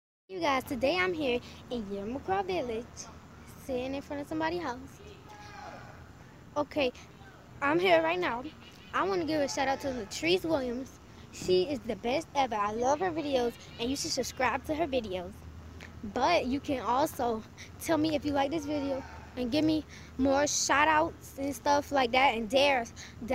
you guys, today I'm here in Yamacraw Village, sitting in front of somebody's house. Okay, I'm here right now. I want to give a shout out to Latrice Williams. She is the best ever. I love her videos and you should subscribe to her videos. But you can also tell me if you like this video and give me more shout outs and stuff like that and dares